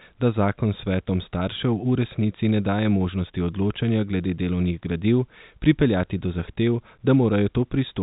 da zakon svetom staršev v resnici ne daje možnosti odločanja glede delovnih gradiv, pripeljati do zahtev, da morajo to pristojnost